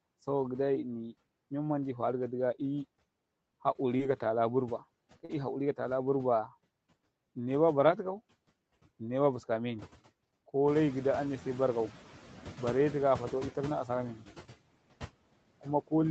saboka ɡiɗa i nɗini men man farika kadika ya i hauri katala burba ka i hauri ka tala burbaya nɗine babara tikau nɗine ba buska meni ko rai ɡiɗi ami sai barkau bare tiya fata wa tak na asaka meni kuma ko